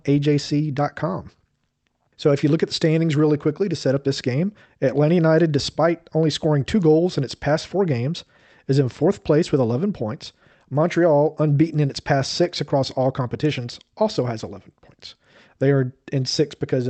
ajc.com. So if you look at the standings really quickly to set up this game, Atlanta United, despite only scoring two goals in its past four games, is in fourth place with 11 points. Montreal, unbeaten in its past six across all competitions, also has 11 points. They are in sixth because